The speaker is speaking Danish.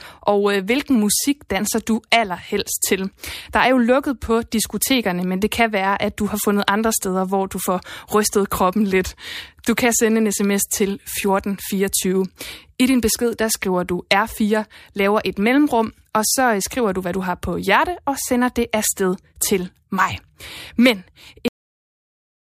og øh, hvilken musik danser du allerhelst til? Der er jo lukket på diskotekerne, men det kan være, at du har fundet andre steder, hvor du får rystet kroppen lidt. Du kan sende en sms til 1424. I din besked, der skriver du R4, laver et mellemrum, og så øh, skriver du, hvad du har på hjerte, og sender det afsted til mig. Men om